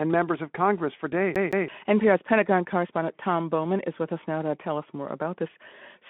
and members of Congress for days. NPR's Pentagon correspondent Tom Bowman is with us now to tell us more about this